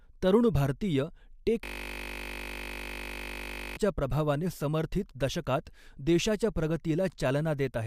तरुण भारतीय टेकएड प्रभावाने समर्थित दशकात देशाच्या प्रगतीला चालना देत